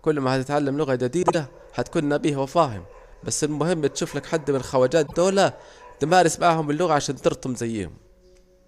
كل ما هتتعلم لغة جديدة هتكون نبيه وفاهم، بس المهم تشوف حد من الخواجات دوله تمارس معاهم اللغة عشان ترطم زييهم